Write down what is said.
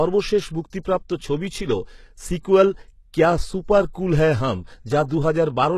সর্বশেষ মুক্তিপ্রাপ্ত ছবি ছিল সিক্যুয়াল ‘কেয়া সুপার কুল হ্যায় হাম’, যা দুহাজার বারো